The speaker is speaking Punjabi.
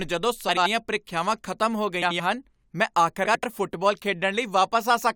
ਜਦੋਂ ਸਾਰੀਆਂ ਪ੍ਰੀਖਿਆਵਾਂ ਖਤਮ ਹੋ ਗਈਆਂ ਹਨ, ਮੈਂ ਆਖਰਕਾਰ ਫੁੱਟਬਾਲ ਖੇਡਣ ਲਈ ਵਾਪਸ ਆ